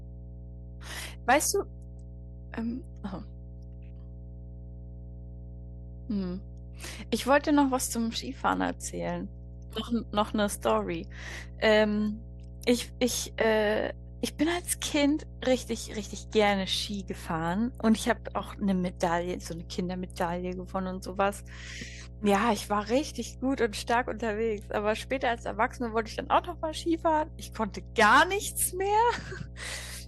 Weißt du, ähm, oh, hm. Ich wollte noch was zum Skifahren erzählen. Noch, noch eine Story. Ähm, ich, ich, äh, ich bin als Kind richtig, richtig gerne Ski gefahren und ich habe auch eine Medaille, so eine Kindermedaille gewonnen und sowas. Ja, ich war richtig gut und stark unterwegs, aber später als Erwachsene wollte ich dann auch noch mal Ski fahren. Ich konnte gar nichts mehr.